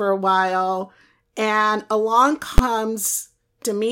a while, and along comes Demeter,